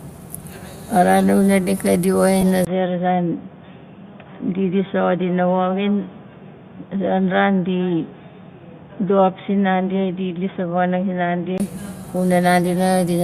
a ran amu xxunaalik sait di woxin a zera zan di- di soxot dina woxin a zonon ran di luapizin nandi di lis a vangaan sinandi xuna nandi nanga dina